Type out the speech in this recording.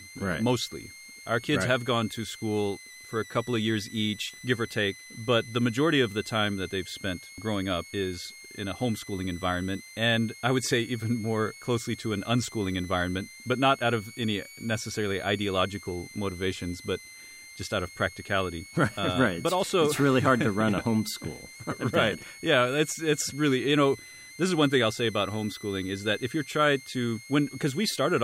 right. mostly our kids right. have gone to school for a couple of years each, give or take. But the majority of the time that they've spent growing up is in a homeschooling environment, and I would say even more closely to an unschooling environment, but not out of any necessarily ideological motivations, but just out of practicality. Right, uh, right. But also, it's really hard to run a homeschool. right. Yeah, it's it's really you know this is one thing I'll say about homeschooling is that if you're trying to when because we started